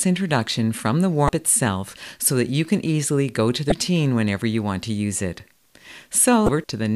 introduction from the warm up itself so that you can easily go to the routine whenever you want to use it. So over to the